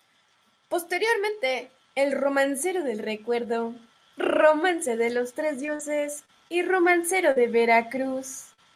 Posteriormente, el "Romancero del Recuerdo", "Romance de los tres Dioses" y "Romancero de Veracruz".